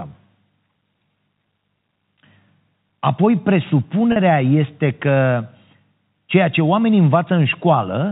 Apoi presupunerea este că ceea ce oamenii învață în școală